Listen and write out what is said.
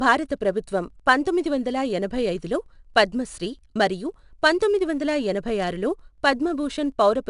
భారత ప్రభుత్వం పంతొమ్మిది వందల ఎనభైఐదులో పద్మశ్రీ మరియు పంతొమ్మిది వందల ఎనభై ఆరులో పద్మ భూషణ్ పౌర